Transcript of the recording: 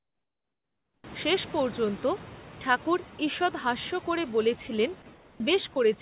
শেষ পর্যন্ত ঠাকুর, ঈষৎ হাস্য করে বলেছিলেন, বেশ করেছিস